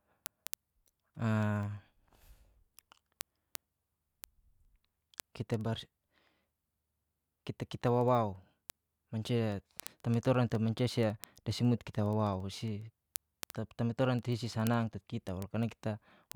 kita kita wawaou, mancia de semut kita wawaou, tapi tamatoran karna kita